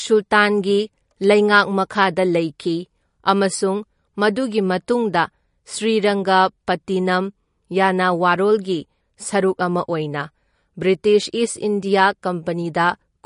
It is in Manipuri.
ꯁꯨꯜꯇꯥꯟꯒꯤ ꯂꯩꯉꯥꯛ ꯃꯈꯥꯗ ꯂꯩꯈꯤ ꯑꯃꯁꯨꯡ ꯃꯗꯨꯒꯤ ꯃꯇꯨꯡꯗ ꯁ꯭ꯔꯤꯔꯪꯒꯄꯠꯇꯤꯅꯝ ꯌꯥꯅꯋꯥꯔꯣꯜꯒꯤ ꯁꯔꯨꯛ ꯑꯃ ꯑꯣꯏꯅ ꯕ꯭ꯔꯤꯇꯤꯁ ꯏꯁꯠ ꯏꯟꯗꯤꯌꯥ ꯀꯝꯄꯅꯤꯗ